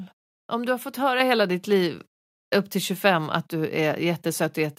Om du har fått höra hela ditt liv upp till 25 att du är jättesöt och